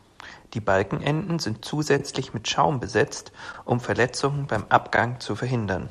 Die Balkenenden sind zusätzlich mit Schaum besetzt, um Verletzungen beim Abgang zu verhindern.